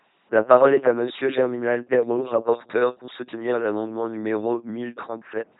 La parole est à Monsieur Germinal Peiro, rapporteur, pour soutenir l’amendement numéro mille trente-sept.